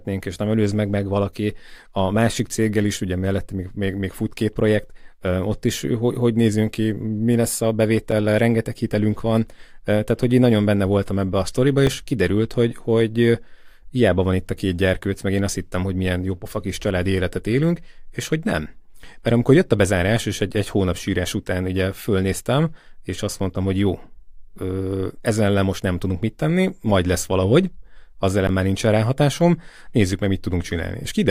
és nem előz meg meg valaki. A másik céggel is, ugye mellett még, még, még fut két projekt, ott is hogy, hogy nézünk ki, mi lesz a bevétel, rengeteg hitelünk van, tehát hogy én nagyon benne voltam ebbe a sztoriba, és kiderült, hogy, hogy hiába van itt a két gyerkőc, meg én azt hittem, hogy milyen jópofa kis családi életet élünk, és hogy nem. Mert amikor jött a bezárás, és egy, egy hónap sírás után ugye fölnéztem, és azt mondtam, hogy jó, ö, ezen le most nem tudunk mit tenni, majd lesz valahogy, az ellen már nincs ráhatásom, nézzük meg, mit tudunk csinálni. És